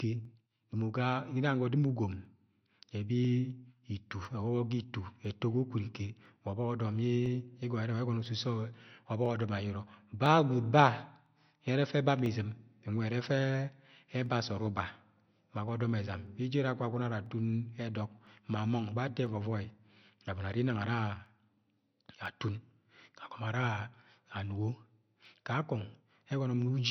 domo ginang ga edɨ̃m ugom ebi itu, ewọbọ ga itu ẹtọ ga okurike wa. Obọk ọdọm yẹ igono ire wa ususo ọdọm ayọrọ ba gwud ba yẹ ere efẹ eba mo izɨ̃m, ere efe eba sọọd ceba ma ga ọdọm ẹzam, ejere agwagune era atun edọk ma mọng bọ ato ẹvọvọ! ere ginang atun agọmọ ara anugo kakong egọnọ ma uji,